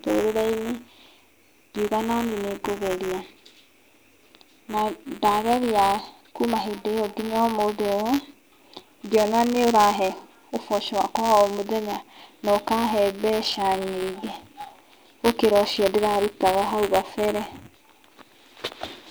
mũtũrĩreinĩ, ngiuga nanĩ nĩ ngũgeria na ndageria kuuma hĩndĩ ĩyo nginya ũmũthĩ ũyũ ngĩona nĩ ũrahe ũboco wakwa wa ũmũthenya na ũkahe mbeca nyingĩ gũkĩra ũcio nĩrarutaga hau kabere.